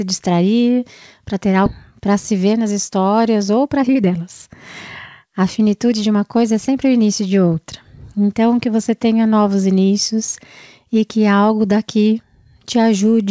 distrair, para ter algo para se ver nas histórias ou para rir delas. A finitude de uma coisa é sempre o início de outra. Então, que você tenha novos inícios e que algo daqui te ajude